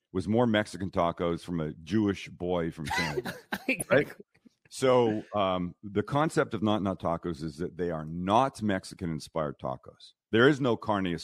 was more Mexican tacos from a Jewish boy from Canada. exactly. Right? So um, the concept of not not tacos is that they are not Mexican inspired tacos. There is no carne